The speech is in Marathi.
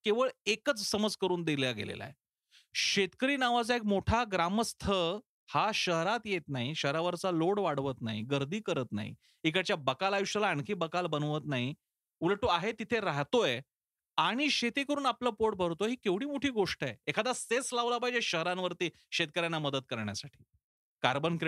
केवळ एकच समज करून दिला गेलेला आहे शेतकरी नावाचा एक मोठा ग्रामस्थ हा शहरात येत नाही शहरावरचा लोड वाढवत नाही गर्दी करत नाही इकडच्या बकाल आयुष्याला आणखी बकाल बनवत नाही उलट आहे तिथे राहतोय आणि शेती करून आपलं पोट भरतो ही केवढी मोठी गोष्ट आहे एखादा सेस लावला पाहिजे शहरांवरती शेतकऱ्यांना मदत करण्यासाठी कार्बन